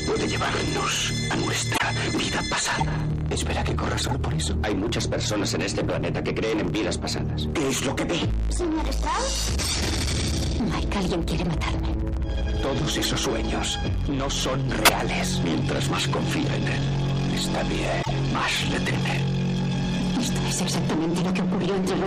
puede llevarle personas en este planeta que creen en vidas pasadas. ¿Qué es lo que ve? Señor Strauss. Mike, alguien quiere matarme. Todos esos sueños no son reales. Mientras más confía en él, está bien, más le teme. Esto es exactamente lo que ocurrió entre